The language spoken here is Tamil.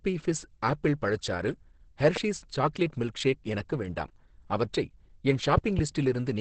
ஆப்பி ஃபிஸ் ஆப்பிள் பழச்சாறு, ஹெர்ஷீஸ் சாக்லேட் மில்க் ஷேக் எனக்கு வேண்டாம் அவற்றை என் ஷாப்பிங் லிஸ்டிலிருந்து